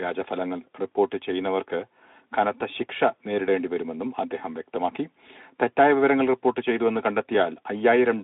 വ്യാജഫലങ്ങൾ report ചെയ്യുന്നവർക്ക് കനത്ത ശിക്ഷ നേരിടേണ്ടി വരുമെന്നും അദ്ദേഹം വ്യക്തമാക്കി തെറ്റായ വിവരങ്ങൾ റിപ്പോർട്ട് ചെയ്തുവെന്ന് കണ്ടെത്തിയാൽ അയ്യായിരം